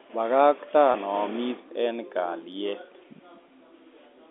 Bakaktan oomis eng kalyet